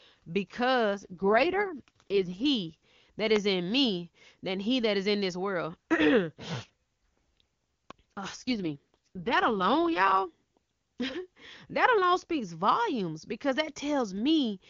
Because greater is he that is in me than he that is in this world. oh, excuse me. That alone, y'all, that alone speaks volumes because that tells me